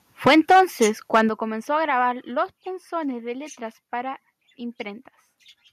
Fue entonces cuando comenzó a grabar los punzones de letras para imprentas.